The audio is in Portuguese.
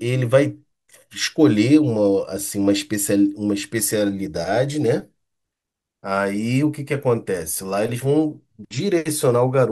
ele vai escolher uma, assim, uma, especial, uma especialidade, né? Aí o que que acontece? Lá eles vão direcionar o garoto